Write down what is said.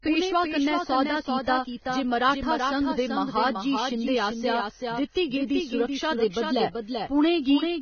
उ'नें पेशवा कन्नै सौदा कीता जे मराठा संघ दे महादजी शिंदे आसेआ दित्ती गेदी सुरक्षा दे बदलै पुणे गी